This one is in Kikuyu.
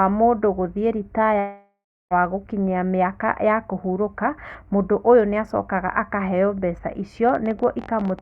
wa mũndũ gũthiĩ retire wa gũkinyia mĩaka ya kũhurũka, mũndũ ũyũ nĩ acokaga akaheo mbeca icio nĩguo ikamũteithia